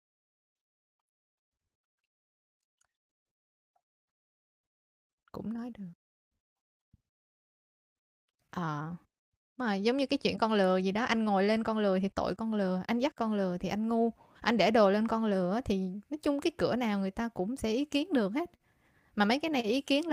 cũng nói được Ờ Mà giống như cái chuyện con lừa gì đó, anh ngồi lên con lừa thì tội con lừa, anh dắt con lừa thì anh ngu, anh để đồ lên con lừa thì nói chung cái cửa nào người ta cũng sẽ ý kiến được hết. Mà mấy cái này ý kiến